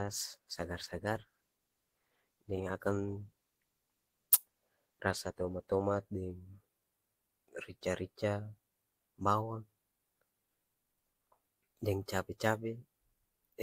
sagar-sagar deng akang rasa tomat-tomat deng rica-rica bawang, deng cabe-cab